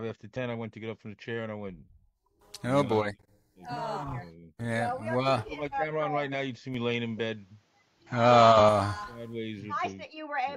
after ten. I went to get up from the chair, and I went. Oh boy. Know, oh. Yeah. Well, well my camera on right now, you'd see me laying in bed. Uh, nice that you were able